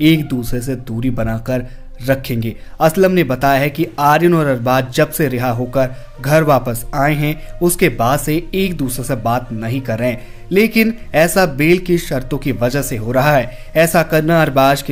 एक दूसरे से दूरी बनाकर रखेंगे असलम ने बताया है कि आर्यन और अरबाज जब से रिहा होकर घर वापस आए हैं उसके बाद से एक दूसरे से बात नहीं कर रहे हैं लेकिन ऐसा बेल की शर्तों की वजह से हो रहा है ऐसा करना अरबाज के